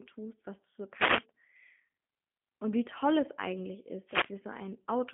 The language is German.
tust, was du so kannst und wie toll es eigentlich ist, dass wir so einen